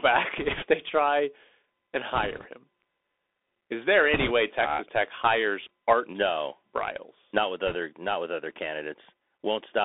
blowback if they try and hire him. Is there any way Texas Tech hires Art no, Briles? Not with other not with other candidates. Won't stop